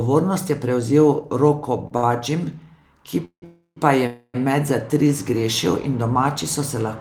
odgovornost je prevzel Roko Badžim, ki pa je met za tri zgrešil in domači so se